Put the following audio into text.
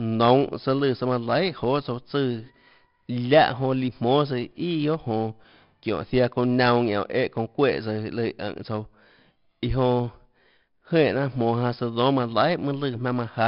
nounhå søã lùnã søã manã laihà johê tsouã tsùã láhã jonã líã jmonå ià guiohà jonå çiónhå ziaã çounã naunã ñanã éhã çounã çuéhã tsøã lùã ùnhå tsouã iã jonã jenè jnanà jmonå janã søã dónâ manã laihà mønâ lùã jmaønâ manã